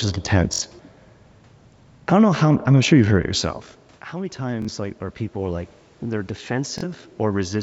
intent. I don't know how. I'm sure you've heard it yourself how many times like are people like they're defensive or